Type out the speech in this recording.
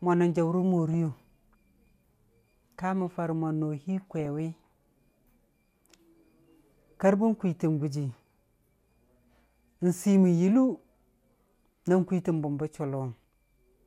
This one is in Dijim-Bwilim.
mo na jaʊ rə moriiyu, kamən farə mon no hii kwewi. Karbən kwiitən gujii, n'siimən yullu, na kwiitən bʊn bə chəllʊwʊm,